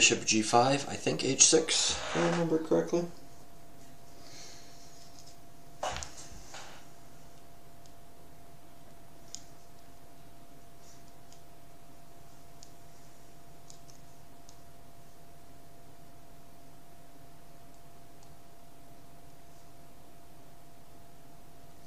bishop g5, I think h6, if I remember correctly.